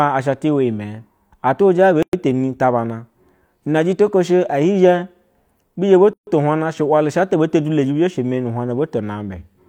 hwaye betenita bane na jito she zhizhe butu hwana ashe she ulalu ata be dwekeji bo sho meninu wana bo no umbe.